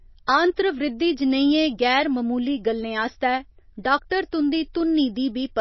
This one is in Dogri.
आंत्रवृद्धि जनेहियें गैर ममूली गल्लें आस्तै डाक्टर तुं'दी धुन्नी दी बी